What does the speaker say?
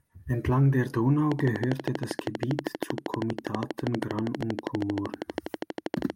Entlang der Donau gehörte das Gebiet zu Komitaten Gran und Komorn.